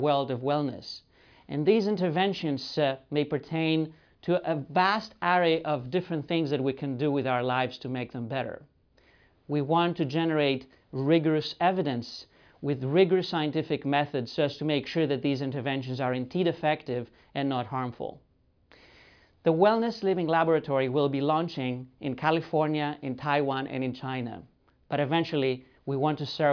world of wellness. And these interventions uh, may pertain to a vast array of different things that we can do with our lives to make them better. We want to generate rigorous evidence with rigorous scientific methods so as to make sure that these interventions are indeed effective and not harmful. The Wellness Living Laboratory will be launching in California, in Taiwan, and in China. But eventually, we want to serve